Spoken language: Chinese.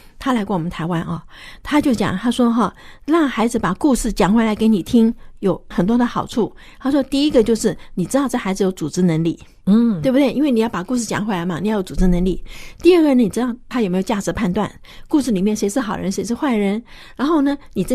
他来过我们台湾啊，他就讲，他说哈，让孩子把故事讲回来给你听，有很多的好处。他说，第一个就是你知道，这孩子有组织能力。嗯，对不对？因为你要把故事讲回来嘛，你要有组织能力。第二个呢，你知道他有没有价值判断？故事里面谁是好人，谁是坏人？然后呢，你增